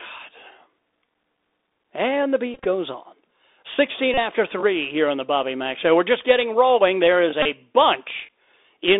God. And the beat goes on. 16 after 3 here on the Bobby Mack Show. We're just getting rolling. There is a bunch in